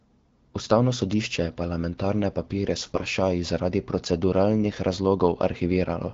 Ustavno sodišče je parlamentarne papirje z vprašaji zaradi proceduralnih razlogov arhiviralo.